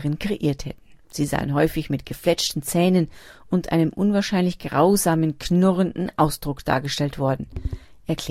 kreiert hätten. Sie seien häufig mit gefletschten Zähnen und einem unwahrscheinlich grausamen, knurrenden Ausdruck dargestellt worden, erklärte